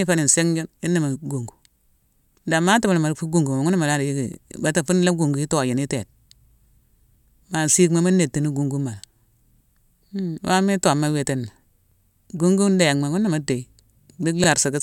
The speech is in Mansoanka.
ifé nsingh june, yuna mu gungu. Domati mu la di fu gunguma ghuna mu la di yicki bata fune la ghugu yune ni itooyune itéde. Ma siigma mu nétine gunguma lé. wama itoma witini, gungune dééghma ghuna mu déye. Di larse ki